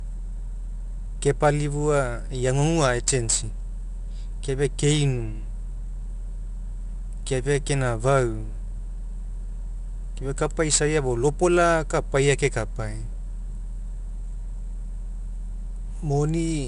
kepalifua e'i aguagu aecahngei keafia keinu keafia kegafau keue kapa isai afolopolaga kapai akekapai. Moni